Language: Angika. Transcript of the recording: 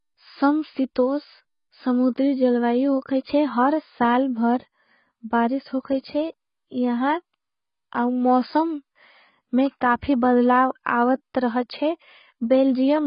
सम्सितोस समुद्री जलवाई हो कहिंचे। हर साल भर बारिस हो कहीचे यहाँ आउ मौसम। में काफी बदलाव आवत रहचे बेल्जियम